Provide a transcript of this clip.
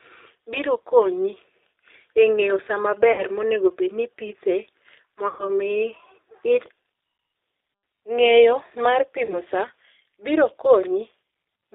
biro konyi e ng'eyo sa maber monegobedni ipithe mondo omi. Ng'eyo mar pimo sa biro konyi